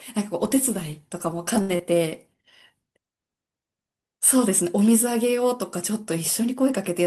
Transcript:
なんかこうお手伝いとかも兼ねて、そうですね、お水あげようとか、ちょっと一緒に声かけてや